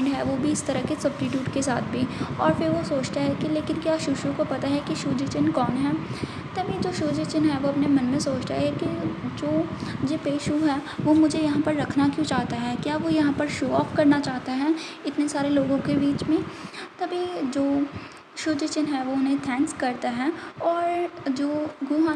है वो भी इस तरह के सब्टीट्यूट के साथ भी और फिर वो सोचता है कि लेकिन क्या शूशू को पता है कि शुजी चिन्ह कौन है तभी जो सूर्य चिन्ह है वो अपने मन में सोचता है कि जो ये पेशू है वो मुझे यहाँ पर रखना क्यों चाहता है क्या वो यहाँ पर शो ऑफ़ करना चाहता है इतने सारे लोगों के बीच में तभी जो सूर्य चिन्ह है वो उन्हें थैंक्स करता है और जो गुहान